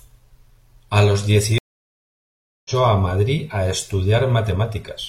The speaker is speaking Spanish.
A los dieciocho a Madrid a estudiar matemáticas.